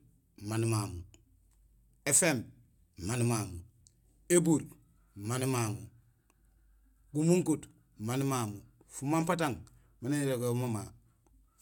manumamu, éfééb manumamu, ébuur manumamu, gumunkut manumamu, fumampatang miin irégéhool mama,